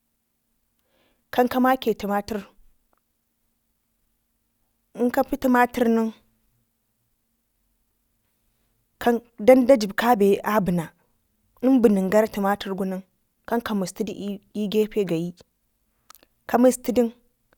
kauka mekə tumatur inkapa tuma tir nen dan da jib kabe a buna lnbunin gara tuma tur gun nen kan ka mustidu l'ge fe gayi kamusti dun